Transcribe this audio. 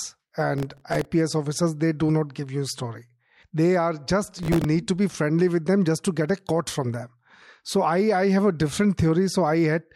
and IPS officers, they do not give you a story. They are just, you need to be friendly with them just to get a quote from them. So I, I have a different theory. So I had,